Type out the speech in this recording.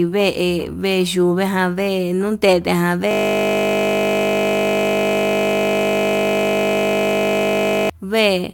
vee, vee yuu vejen nuu, nundete jan vee vee